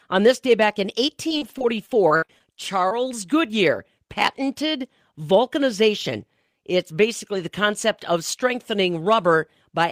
On this day back in 1844, Charles Goodyear patented vulcanization. It's basically the concept of strengthening rubber by